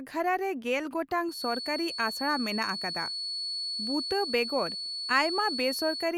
ᱱᱟᱝᱜᱽᱨᱟᱦᱟ ᱨᱮ ᱜᱮᱞ ᱜᱚᱴᱟᱝ ᱥᱚᱨᱠᱟᱨᱤ ᱟᱥᱲᱟ ᱢᱮᱱᱟᱜ ᱟᱠᱟᱫᱟ ᱾ ᱵᱩᱛᱟ. ᱵᱮᱜᱚᱨ ᱟᱭᱢᱟ ᱵᱮᱥᱚᱨᱠᱟᱨᱤ